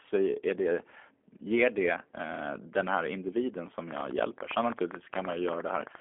så är det ger det den här individen som jag hjälper. Sen naturligtvis kan man ju göra det här